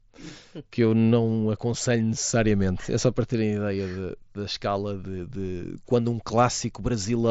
que eu não aconselho necessariamente. É só para terem ideia de, da escala de, de, quando um clássico brasileiro